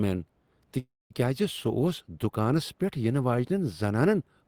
تِکیازِ سُہ اوس دکانس پیٚٹھ ینہٕ واجنین زنانن پیٹھ